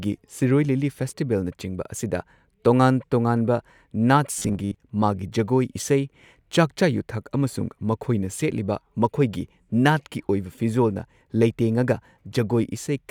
ꯁꯤꯔꯣꯏ lily ꯐꯦꯁꯇꯤꯕꯦꯜꯅꯆꯤꯡꯕ ꯑꯁꯤꯗ ꯇꯣꯉꯥꯟ ꯇꯣꯉꯥꯟꯕ ꯅꯥꯠꯁꯤꯡꯒꯤ ꯃꯥꯒꯤ ꯖꯒꯣꯏ ꯏꯁꯩ ꯆꯥꯛꯆꯥ ꯌꯨꯊꯛ ꯑꯃꯁꯨꯡ ꯃꯈꯣꯏꯅ ꯁꯦꯠꯂꯤꯕ ꯃꯈꯣꯏꯒꯤ ꯅꯥꯠꯀꯤ ꯑꯣꯏꯕ ꯐꯤꯖꯣꯜꯅ ꯂꯩꯇꯦꯡꯉꯒ ꯖꯒꯣꯏ ꯏꯁꯩ